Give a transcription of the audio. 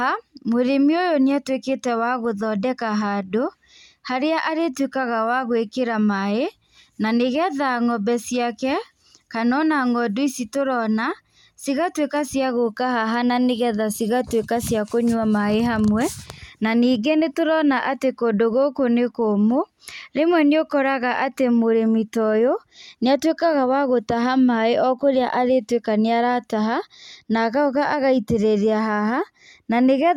mũrĩmi ũyũ nĩ atuĩkĩte wa gũthondeka handũ harĩa arĩtuĩkaga wa gwĩkĩra maĩ na nigetha ng'ombe ciake kana ona ng'ondu ici tũrona cigatuĩka ciagũka haha na nĩgetha cigatuĩka ciakũnyua maĩ hamwe na ningĩ nĩtũrona atĩ kũndũ gũkũ nĩ kũmũ. Rĩmwe nĩũkoraga atĩ mũrĩmi ta ũyũ nĩ atuĩkaga wa gũtaha maĩ o kũrĩa arĩtuĩka nĩarataha na agoka agaitĩrĩria haha na nĩgetha